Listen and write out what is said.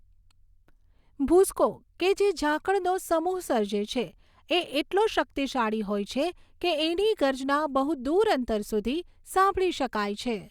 ભૂસકો કે જે ઝાકળનો સમૂહ સર્જે છે, એ એટલો શક્તિશાળી હોય છે કે એની ગર્જના બહુ દૂર અંતર સુધી સાંભળી શકાય છે.